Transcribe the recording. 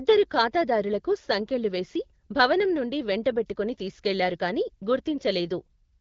ఇద్దరు ఖాతాదారులకు సంకెళ్లు వేసి, భవనం నుండి వెంటబెట్టుకొని తీసుకెళ్ళారు కానీ గుర్తించలేదు.